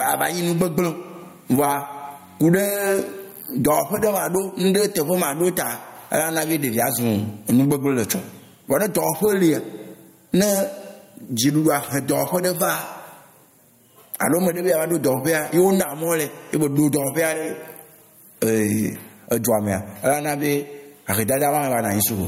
ava nyi enu gble gble oo. Voa kuɖe dɔwɔƒe ɖe maɖo, nuɖe maɖo taa, ela na be ɖevia azũ enu gbegble le tsɔ. Vɔ ne dɔwɔƒe lia, ne dziɖuɖua hẽ dɔwɔƒe ɖe vaa, alo ame ɖe be yea ɖo dɔwɔƒea, yewó na mɔ lae, ye be ɖo dɔwɔƒea ɖe edua mea, ela na be ahe dada ma agba nɔ anyi sugbɔ wo.